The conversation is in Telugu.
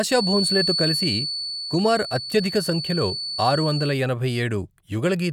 ఆశా భోంస్లేతో కలిసి కుమార్ అత్యధిక సంఖ్యలో ఆరు వందల ఎనభైఏడు యుగళగీతాలను